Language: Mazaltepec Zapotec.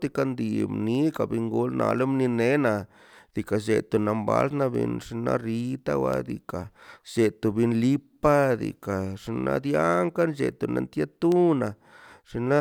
tikan dii mi ka benꞌ gol nal minie naꞌ diikaꞌ lletə nam bal naꞌ benꞌ naꞌ xitaꞌx wa diikaꞌ setu bin lipa diikaꞌ xnaꞌ dianka llet naꞌ ntia tuna